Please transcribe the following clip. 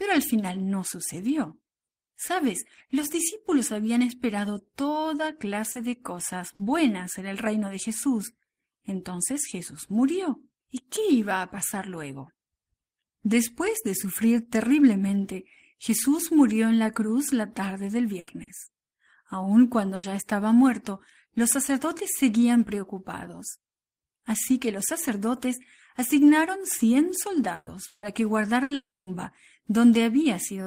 pero al final no sucedió. Sabes, los discípulos habían esperado toda clase de cosas buenas en el reino de Jesús. Entonces Jesús murió. ¿Y qué iba a pasar luego? Después de sufrir terriblemente, Jesús murió en la cruz la tarde del viernes. Aun cuando ya estaba muerto, los sacerdotes seguían preocupados. Así que los sacerdotes asignaron cien soldados para que guardaran tumba donde había sido